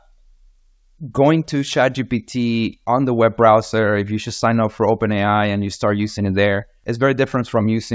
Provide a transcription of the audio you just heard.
going to ChatGPT on the web browser, if you should sign up for OpenAI and you start using it there, it's very different from using